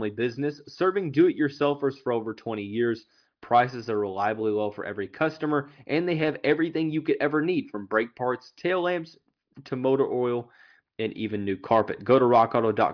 business serving do it yourselfers for over 20 years. Prices are reliably low for every customer, and they have everything you could ever need from brake parts, tail lamps, to motor oil and even new carpet. Go to rockauto.com